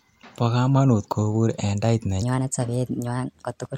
bo kamanut kobur en diet nenywanet sobet nywan kotugul